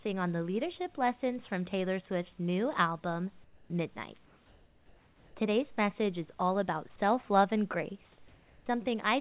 on the leadership lessons from Taylor Swift's new album, Midnights. Today's message is all about self love and grace, something I